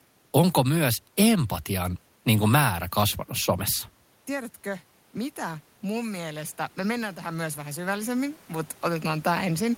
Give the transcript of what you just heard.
onko myös empatian niin kuin määrä kasvanut somessa. Tiedätkö, mitä mun mielestä, me mennään tähän myös vähän syvällisemmin, mutta otetaan tämä ensin.